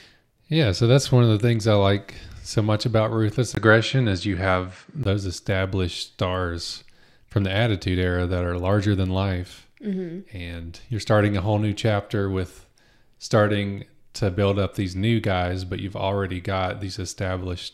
Yeah, so that's one of the things I like so much about ruthless aggression is you have those established stars from the attitude era that are larger than life mm-hmm. and you're starting a whole new chapter with starting to build up these new guys but you've already got these established